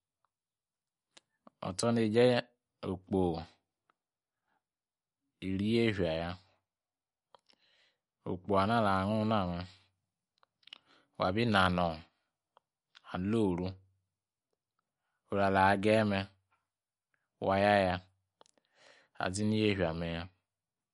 otsonejei, okpo iri-yefia ya. Okpo-ana alah ang ungna mme wabi nanor aluooru oru alahageyi mme, wa ya iyia azini yefia ime ya.